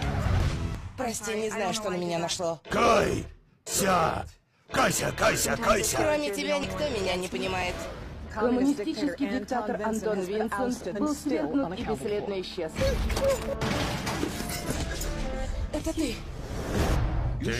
Прости, не знаю, что на меня нашло. Кай! Ся! Кайся, кайся, кайся! Кроме тебя никто меня не понимает. Коммунистический диктатор Антон Винсент был свергнут и бесследно исчез. Это ты. Ты